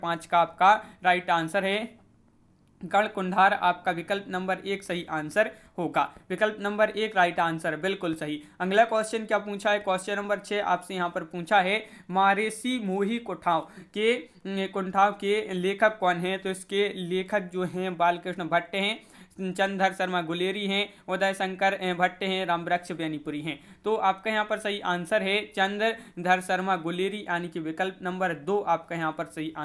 पाँच का आपका राइट आंसर है कर्ण कुंडार आपका विकल्प नंबर एक सही आंसर होगा विकल्प नंबर एक राइट आंसर बिल्कुल सही अगला क्वेश्चन क्या पूछा है क्वेश्चन नंबर छः आपसे यहाँ पर पूछा है मारेसी मोही कोठाव के कुंठाव के लेखक कौन हैं तो इसके लेखक जो हैं बालकृष्ण भट्ट हैं चंद्र शर्मा गुलेरी हैं उदय शंकर भट्ट हैं रामवृक्ष बेनीपुरी हैं तो आपका यहाँ पर सही आंसर है चंद्रधर शर्मा गुलेरी यानी कि विकल्प नंबर दो आपका यहाँ पर सही